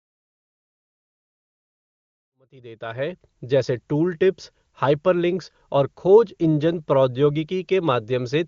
online माध्यम भी अधिक सहायता की अनुमति देता है, जैसे टूलटिप्स, हाइपरलिंक्स, और खोज इंजन प्रौद्योगिकी के माध्यम से